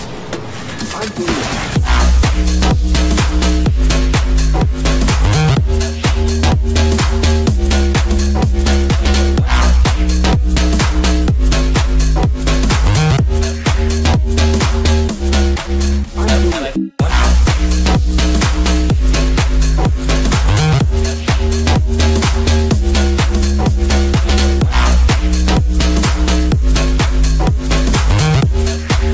tranquilo.